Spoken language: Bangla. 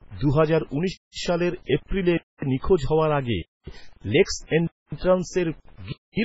দুহাজার উনিশ সালের এপ্রিলে নিখোঁজ হওয়ার আগে লেকস এন্ট্রান্সের